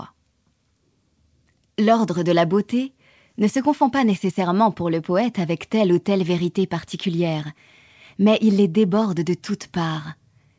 L'ordre de la beauté ne se confond pas nécessairement pour le poète avec telle ou telle vérité particulière, mais il les déborde de toutes parts